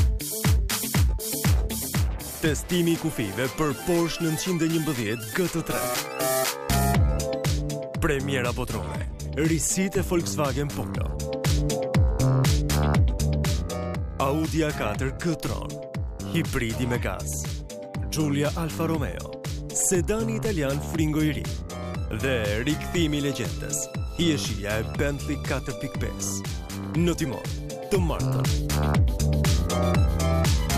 Testimi i kufive për Porsche 911 GT3. Premiera botërore. risit e Volkswagen Polo. Audi A4 Q-tron, hibridi me gaz. Giulia Alfa Romeo, sedan italian fringo i ri dhe rikëthimi legendës, i e e Bentley 4.5, në timon të martën. Muzika